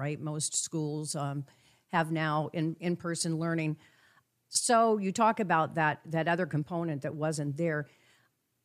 right? Most schools um, have now in, in-person learning. So you talk about that, that other component that wasn't there